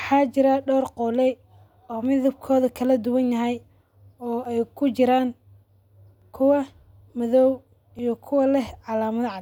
Waxa jiraa door qoolay oo midhabkoodhi kaladuwaan yahay oo ay kujiraan kuwa; midhow iyo kuwa leeh calamada